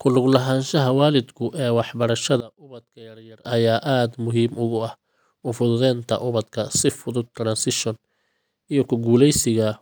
ku lug lahaanshaha waalidku ee waxbarashada ubadka yaryar ayaa aad muhiim ugu ah ufududeynta ubadka si fudud t ransition iyo ku guulaysiga